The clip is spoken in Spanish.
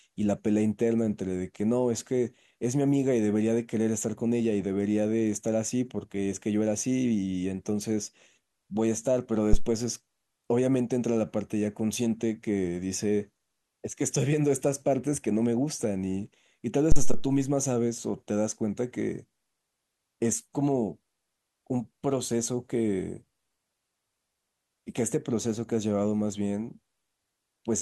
y la pelea interna entre de que no, es que es mi amiga y debería de querer estar con ella y debería de estar así porque es que yo era así y entonces voy a estar, pero después es, obviamente entra la parte ya consciente que dice, es que estoy viendo estas partes que no me gustan y, y tal vez hasta tú misma sabes o te das cuenta que es como un proceso que, y que este proceso que has llevado más bien, pues